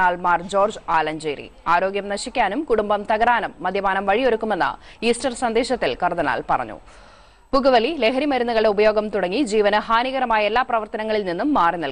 Mar George Alencherry ആരോഗ്യം നശിക്കാനും കുടുംബം തകരാനും മദ്യപാനം വഴിയൊരുക്കുമെന്ന് ഈസ്റ്റർ സന്ദേശത്തിൽ കർദനാൾ പറഞ്ഞു പുകവലി ലഹരി മരുന്നുകളുടെ ഉപയോഗം തുടങ്ങി ജീവന് ഹാനികരമായ എല്ലാ പ്രവർത്തനങ്ങളിൽ നിന്നും മാറി